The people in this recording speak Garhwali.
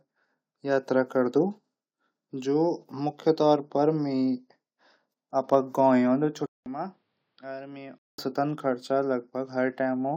यात्रा करदू जू मुख्य तौर पर मी अपड गौ जादू छुट्टियों मा मि औसतन खर्चा लगभग हर टैमो